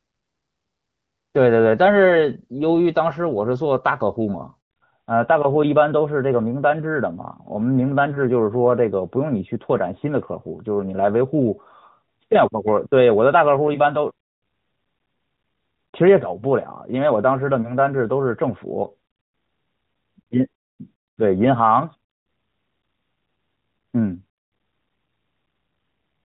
对对对，但是由于当时我是做大客户嘛，呃，大客户一般都是这个名单制的嘛。我们名单制就是说，这个不用你去拓展新的客户，就是你来维护现有客户。对，我的大客户一般都其实也走不了，因为我当时的名单制都是政府、银，对，银行，嗯，